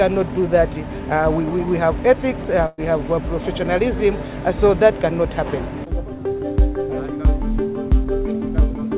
cannot do that. Uh, we, we, we, have ethics, uh, we have uh, professionalism, uh, so that cannot happen.